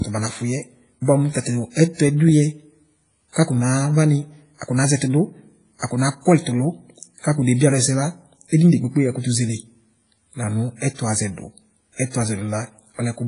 ƒʋyɛ bʋamʋ tatʋ ɛtʋɛ dʋyɛ kakɔ navani akɔnaʒɛtʋ dʋ akɔnakɔ ɛtʋ lʋ kakɔ nebie alʋ ɛsɛ la edini dikpepke yakʋtʋ ʒele lanʋ ɛtʋ azɛdʋ ɛtʋ azɛdʋ la lɛ ɛtʋ